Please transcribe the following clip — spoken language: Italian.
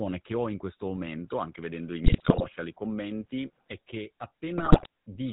che ho in questo momento, anche vedendo i miei social, i commenti, è che appena